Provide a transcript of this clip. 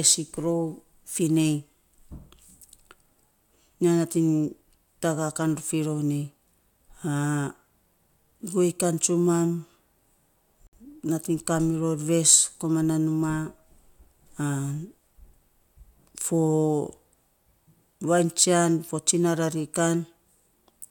resik rou finei, nyo nating taga kan firou nei guei kan tsumam nating kamiror ves komana numaa, an fo vainy tsian fo tsinarari kan